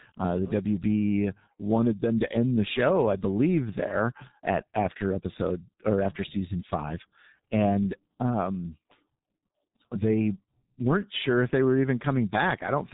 Uh, the uh-huh. WB wanted them to end the show, I believe, there at after episode or after season five, and um, they weren't sure if they were even coming back. I don't